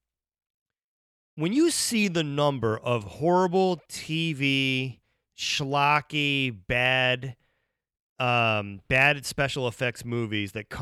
When you see the number of horrible TV, schlocky, bad um, bad special effects movies that come